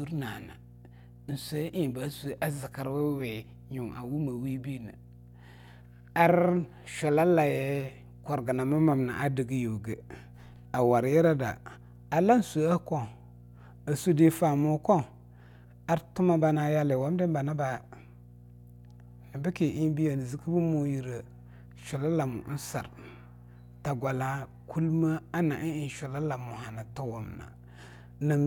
swinana nswe'a eing ba sue a zkrwiwe nyu'a wume wibeine ar shulaye kurgnammana a dgayuge a waryirada alan sue'a ko, a sude a famuk. Ar tu ma ba na yali a wamde bani ba'a nina bke eingbei hanzke bmo yire zhullamo nsar ta gwala kulme na'a eing shullamo hantuwamna,